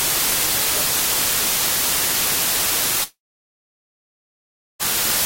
Pirate bird.